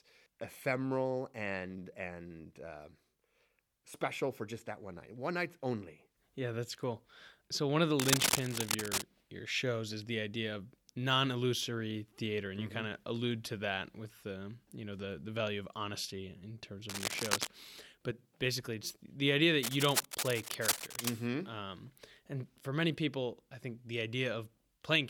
ephemeral and and uh, special for just that one night one night only yeah that's cool so one of the linchpins of your your shows is the idea of non-illusory theater, and you mm-hmm. kind of allude to that with the you know the the value of honesty in terms of your shows. But basically, it's the idea that you don't play characters, mm-hmm. um, and for many people, I think the idea of playing